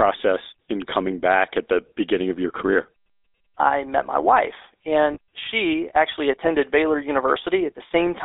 process in coming back at the beginning of your career? I met my wife, and she actually attended Baylor University at the same